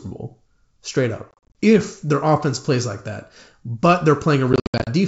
Bowl straight up if their offense plays like that. But they're playing a really bad